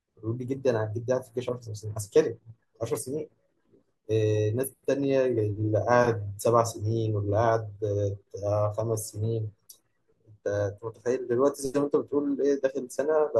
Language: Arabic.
بيقولوا لي جدا عن جدي قاعد في الجيش 10 سنين عسكري 10 سنين آه، ناس تانية اللي قاعد سبع سنين واللي قاعد آه، خمس سنين انت أنت متخيل دلوقتي زي ما انت بتقول ايه داخل سنة